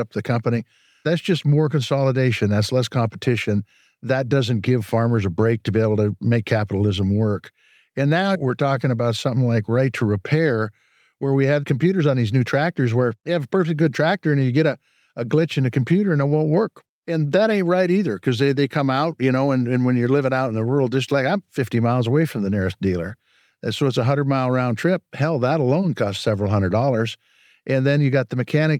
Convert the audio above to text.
the company. That's just more consolidation. That's less competition. That doesn't give farmers a break to be able to make capitalism work. And now we're talking about something like right to repair, where we had computers on these new tractors where you have a perfect good tractor and you get a, a glitch in the computer and it won't work. And that ain't right either because they, they come out, you know, and, and when you're living out in the rural district, like I'm 50 miles away from the nearest dealer. And so it's a 100 mile round trip. Hell, that alone costs several hundred dollars. And then you got the mechanic